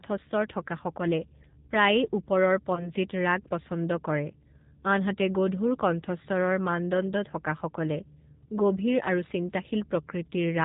কণ্ঠস্বৰ থকা সকলে প্ৰায়ে ওপৰৰ পঞ্জীত ৰাগ পছন্দ কৰে, আনহাতে গধুৰ কণ্ঠস্বৰৰ মানদণ্ড থকা সকলে গভীৰ আৰু চিন্তাশীল প্ৰকৃতিৰ